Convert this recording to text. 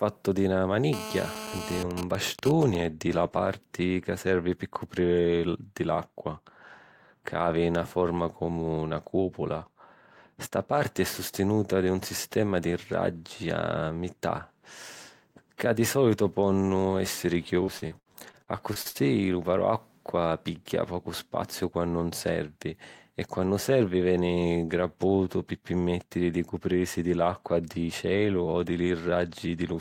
fattu di na manigghia, di un vastuni e di la parti ca servi pi cupriri di l’acqua, ca havi na forma comu na cùpula. Sta parti è sustinuta di un sistema di raji a mità, ca di sòlitu ponnu èssiri chiusi. Accussì, lu paracqua pigghia pocu spaziu quannu nun servi, o quannu servi veni graputu pi pirmèttiri di cuprìrisi di l'acqua di celu o di li raji di lu